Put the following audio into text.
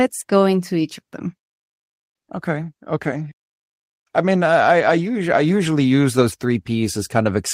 Let's go into each of them. Okay. Okay. I mean, I, I, usually I usually use those three P's as kind of